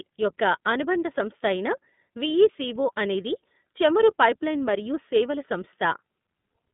యొక్క అనుబంధ సంస్థ అయిన విఇసిఒ అనేది చమురు పైప్లైన్ మరియు సేవల సంస్థ.